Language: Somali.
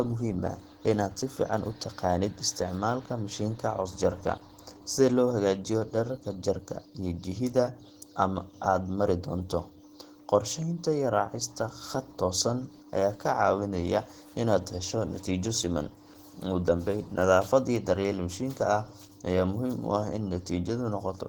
muhiim ah in aad si fiican u taqaanid isticmaalka mishiinka caws jarka sida loo hagaajiyo dhererka jarka iyo jihada aad mari doonto. Qorsheynta iyo raacista khad toosan ayaa kaa caawinaya inaad hesho natiijo siman. Ugu dambayn, nadaafad iyo daryeel mishiinka ah ayaa muhiim u ah in natiijadu noqoto